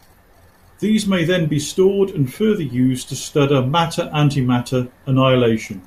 These may then be stored and further used to study matter-antimatter annihilation.